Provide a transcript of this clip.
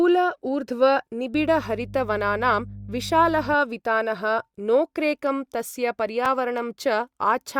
ऊर्ध्व निबिडहरितवनानां विशालः वितानः नोक्रेकं तस्य पर्यावरणं च